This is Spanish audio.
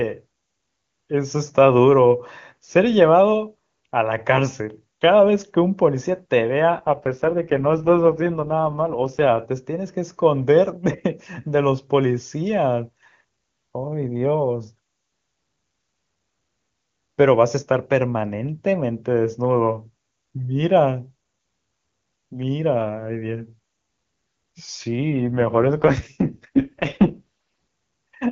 oye. Eso está duro. Ser llevado a la cárcel. Cada vez que un policía te vea, a pesar de que no estás haciendo nada malo, o sea, te tienes que esconder de, de los policías. ¡Ay, Dios! Pero vas a estar permanentemente desnudo. Mira, mira, ay, Dios. Sí, mejor es con-